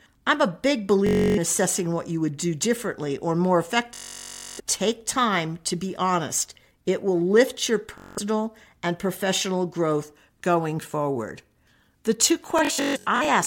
I'm a big believer assessing what you would do differently or more effectively. Take time to be honest. It will lift your personal and professional growth going forward. The two questions I ask